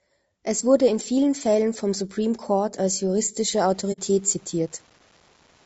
Es wurde in vielen Fällen vom Supreme Court als juristische Autorität zitiert.